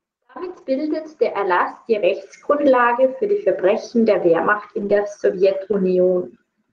Damit bildete der Erlass die „Rechtsgrundlage“ für die Verbrechen der Wehrmacht in der Sowjetunion.